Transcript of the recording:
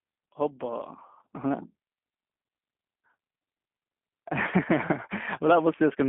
هوبا انا ولا بص يا اسكندريه